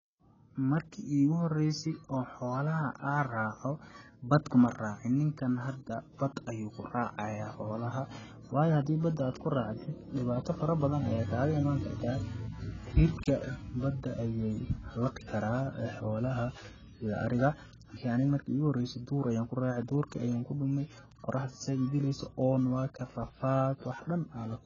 Marki iigu horeyse oo xoolaha aan raaco ,badd kuma raacin ninkan hada badd ayuu ku raacaya xoolaha ,waayo hadii badd aad ku raacdid dhibaato fara badan ayaa kaga imaan kartaa ,hirka badda ayeey laqi karaa xoolaha sida ariga , lakin aniga marki iigu horeyse duur ayaan ku raace ,duurka ayaan ku dhume ,qoraxda sidi ay ii dileyse ,oon waaka rafaad ,wax dhan aan la